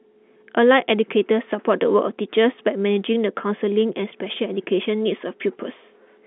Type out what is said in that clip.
allied educators support the work of teachers by managing the counselling and special education needs of pupils